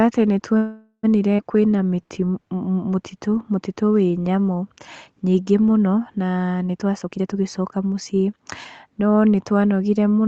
nĩ twonire kwĩna mũtitũ, mũtitũ wĩ nyamũ nyingĩ mũno, na nĩ twa cokire tũgĩcoka mũciĩ , no nĩ twa nogire